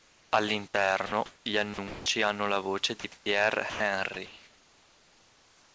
All'interno, gli annunci hanno la voce di Pierre Henry.